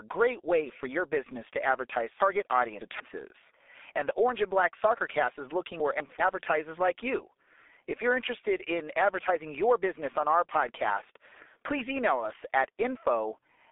a great way for your business to advertise to target audiences. And the Orange and Black Soccer Cast is looking for advertisers like you. If you're interested in advertising your business on our podcast, please email us at info